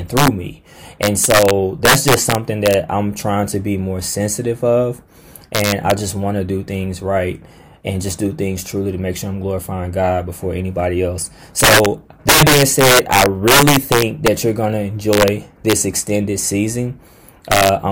and through me. And so that's just something that I'm trying to be more sensitive of. And I just want to do things right and just do things truly to make sure I'm glorifying God before anybody else. So, that being said, I really think that you're going to enjoy this extended season. Uh,